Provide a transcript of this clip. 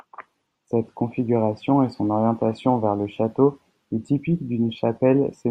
Cette configuration et son orientation vers le château est typique d'une chapelle